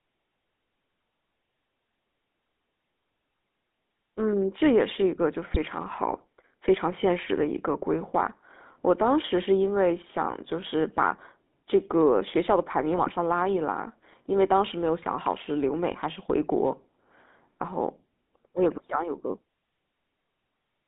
嗯，这也是一个就非常好、非常现实的一个规划。我当时是因为想就是把这个学校的排名往上拉一拉，因为当时没有想好是留美还是回国，然后我也不想有个，